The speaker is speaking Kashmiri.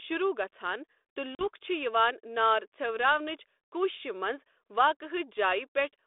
شروٗع گژھَان تہٕ لوٗکھ چھِ یِوان نار ژھیوراونٕچ کوٗششہِ منٛز واقعہٕچ جایہِ پٮ۪ٹھ